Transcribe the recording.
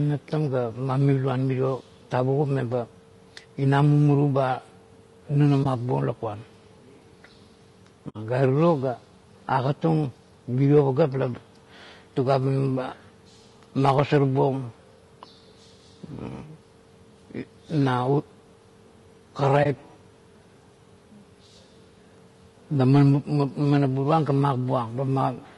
meptam ga mameluan mirio tavugup meba ina mumuru ba nunamap buong lakuan. Gere tiro ga agatun mirio pagap tugua ba magosar buong na karaip la manaburuan ga mak buong.